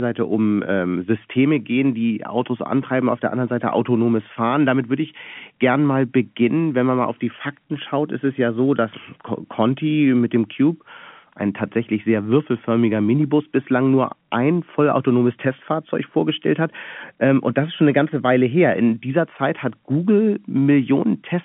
Seite um ähm, Systeme gehen, die Autos antreiben, auf der anderen Seite autonomes Fahren. Damit würde ich gern mal beginnen. Wenn man mal auf die Fakten schaut, ist es ja so, dass Conti mit dem Cube ein tatsächlich sehr würfelförmiger Minibus bislang nur ein vollautonomes Testfahrzeug vorgestellt hat. Ähm, und das ist schon eine ganze Weile her. In dieser Zeit hat Google Millionen